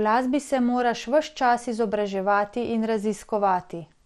glasbi se moraš ves čas izobraževati in raziskovati.